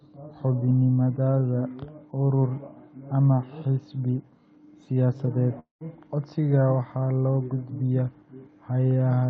xubinnimadaada urur ama xisbi, iyo markhaatiyaal ama taageero laga helay dad ama hay’ado